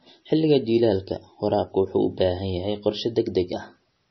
Xilliga jiilaalka, waraabku wuxuu u baahan yahay qorshe degdeg ah.